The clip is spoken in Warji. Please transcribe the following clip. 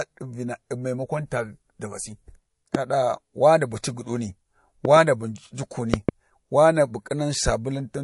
ɗi maimakon ta davasi ta ɗa wane bu tigyiɗuni wane bu njukuni wane bu ƙhinna sabulin mun